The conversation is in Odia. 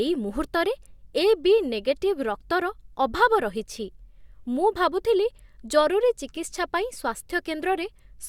ଏଇ ମୁହୂର୍ତ୍ତରେ ଏ.ବି. ନେଗେଟିଭ ରକ୍ତର ଅଭାବ ରହିଛି। ମୁଁ ଭାବୁଥିଲି ଜରୁରୀ ଚିକିତ୍ସା ପାଇଁ ସ୍ୱାସ୍ଥ୍ୟକେନ୍ଦ୍ରରେ